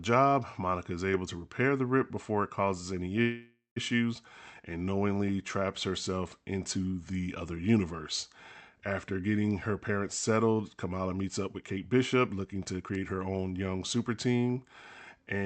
job. Monica is able to repair the rip before it causes any issues and knowingly traps herself into the other universe. After getting her parents settled, Kamala meets up with Kate Bishop, looking to create her own young super team.